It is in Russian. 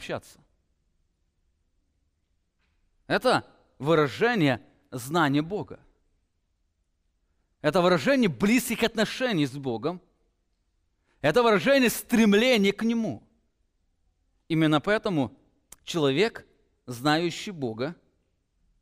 общаться. Это выражение знания Бога. Это выражение близких отношений с Богом. Это выражение стремления к Нему. Именно поэтому человек, знающий Бога,